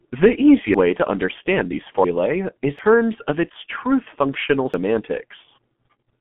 The easiest way to understand these formulae is terms of its truth-functional semantics.